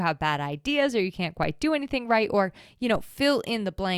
have bad ideas or you can't quite do anything right or, you know, fill in the blank